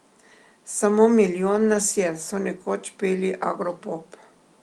Samo milijon nas je, so nekoč peli Agropop.